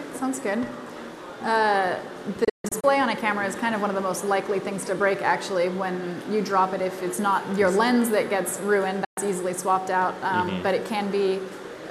right, sounds good. Uh, the display on a camera is kind of one of the most likely things to break actually when you drop it. If it's not your lens that gets ruined, easily swapped out, um, mm-hmm. but it can be